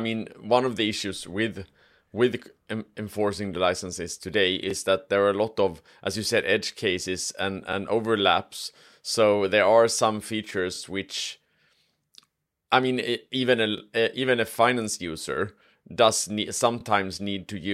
mean, one of the issues with with enforcing the licenses today is that there are a lot of, as you said, edge cases and, and overlaps. So there are some features which, I mean, even a even a finance user does sometimes need to